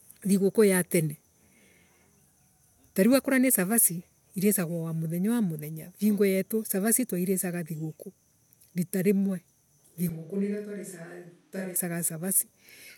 Thiguku ya tene. tariu akorwo ni cavaci twaricaga cavaci.